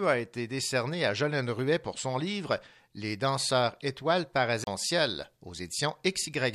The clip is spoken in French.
a été décerné à Jolene Ruet pour son livre Les danseurs étoiles parasitent ton ciel aux éditions XYZ.